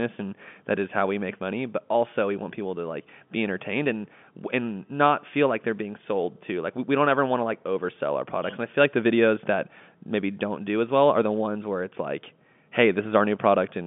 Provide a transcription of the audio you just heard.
and that is how we make money but also we want people to like be entertained and and not feel like they're being sold to like we, we don't ever want to like oversell our products and i feel like the videos that maybe don't do as well are the ones where it's like hey this is our new product